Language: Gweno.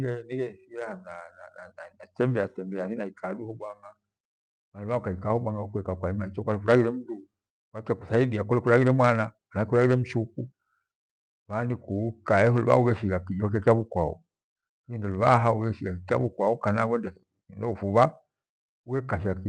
nighetembeatembea thinaikaa iho bwanga lubhaha ukaikaacho bwanga kwairima ichika kwaghire mdu aakyakathadiaa kwaraghire mwana hangu mchuku, bathi kubhaha nikako ugheshisha kijo kya kyabhukwau kanangu ughende ufubha ughelekasha